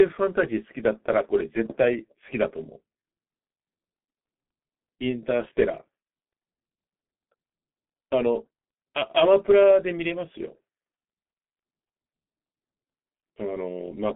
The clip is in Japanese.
フファンタジー好きだったら、これ絶対好きだと思う。インターステラー。あの、あ、アマプラで見れますよ。あの、マッ